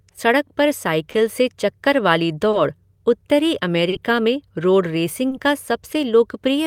सड़क पर साइकिल से चक्कर वाली दौड़ उत्तरी अमेरिका में रोड रेसिंग का सबसे लोकप्रिय